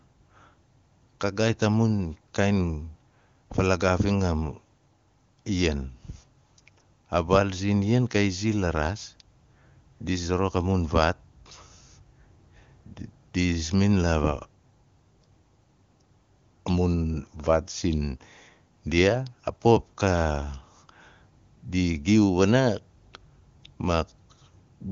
Ka gaat a mun fala gaafang a mun ian. A vaal zin ian ka izi la raas, di zarak a mun vaat, di smin la a mun faat sindiaa, a pop ka, di giu wana ma